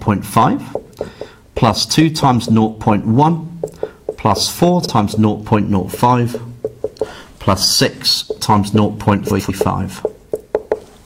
0.5 plus 2 times 0.1 plus 4 times 0.05 plus 6 times 0.35.